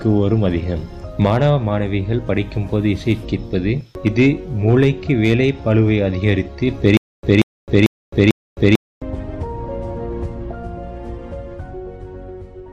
சிக்குவோரும் அதிகம் மாணவ மாணவிகள் போது இசை கேட்பது இது மூளைக்கு வேலை பழுவை அதிகரித்து பெரிய